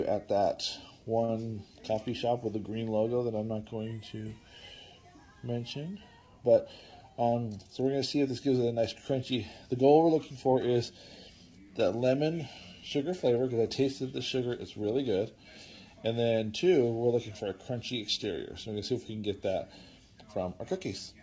at that one coffee shop with a green logo that I'm not going to mention. But um, so we're going to see if this gives it a nice crunchy. The goal we're looking for is that lemon sugar flavor because I tasted the sugar. It's really good. And then two, we're looking for a crunchy exterior. So we're going to see if we can get that from our cookies.